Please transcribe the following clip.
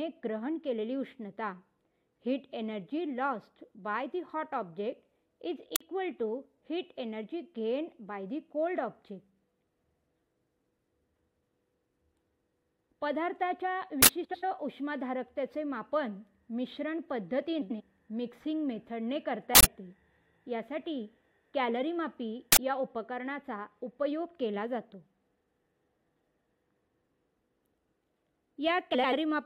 ग्रहण केलेली उष्णता heat energy lost by the hot object is equal to heat energy gain by the cold object पदार्थाच्या विशिष्ट उष्माधारकतेचे मापन मिश्रण पद्धतीने मिक्सिंग मेथडने करता येते यासाठी कॅलरी मापी या उपकरणाचा उपयोग केला जातो या कॅलरी